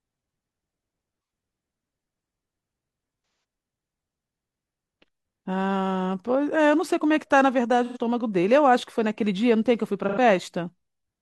Ah, pois é, eu não sei como é que tá, na verdade, estômago dele. Eu acho que foi naquele dia, não tem que eu fui pra festa?